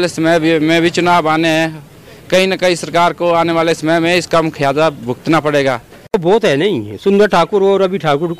वाले समय में भी चुनाव आने हैं कहीं ना कहीं सरकार को आने वाले समय में इसका मुख्यादा भुगतना पड़ेगा तो बहुत है नहीं सुंदर ठाकुर और रवि ठाकुर